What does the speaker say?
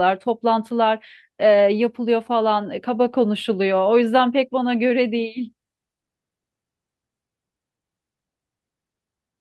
Toplantılar e, yapılıyor falan. e, Kaba konuşuluyor. O yüzden pek bana göre değil.